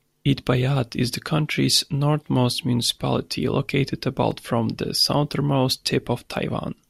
Itbayat is the country's northernmost municipality, located about from the southernmost tip of Taiwan.